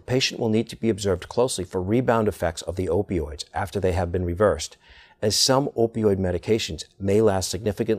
patient will need to be observed closely for rebound effects of the opioids after they have been reversed, as some opioid medications may last significantly